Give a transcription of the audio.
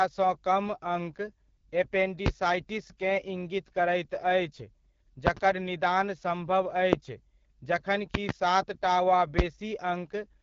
सँ कम अङ्क एपेंडिसाइटिसकेँ इङ्गित करैत अछि, जकर निदान सम्भव अछि जखनकि सातटा वा बेसी अङ्क